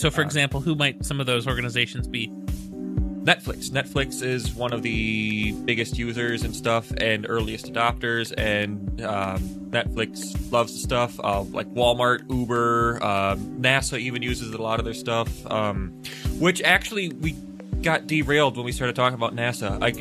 so, for uh, example, who might some of those organizations be? Netflix. Netflix is one of the biggest users and stuff, and earliest adopters, and um, Netflix loves the stuff. Uh, like Walmart, Uber, um, NASA even uses a lot of their stuff. Um, which actually we got derailed when we started talking about NASA. I